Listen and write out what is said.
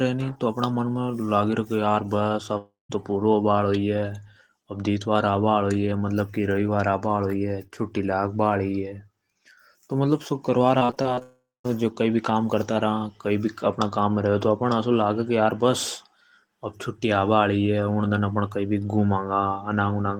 रेवे तो अपन मन में लागे की यार बस तो पूरो सप्ताह खत्म होबा हालो ही है । मतलब कि रविवार की छुट्टी आबा वाली ही है। अपन अनांग उनांग